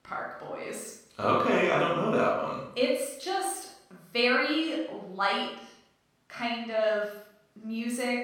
Park Boys. Okay, I don't know that one. It's just very light kind of music